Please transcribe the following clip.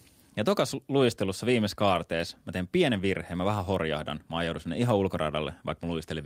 Ja tokas luistelussa viimeis kaarteessa mä teen pienen virheen, mä vähän horjahdan. Mä ajaudun sinne ihan ulkoradalle, vaikka mä luistelin